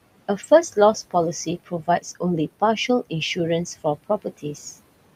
a First Loss policy provides only partial insurance for properties